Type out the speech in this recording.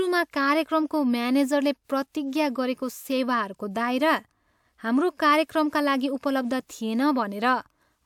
कार्यक्रमको म्यानेजरले प्रतिज्ञा गरेको सेवाहरूको दायरा हाम्रो कार्यक्रमका लागि उपलब्ध थिएन भनेर